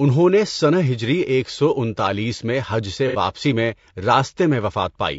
انہوں نے سنہ ہجری ایک سو انچالیس میں حج سے واپسی میں راستہ میں وفات پائی۔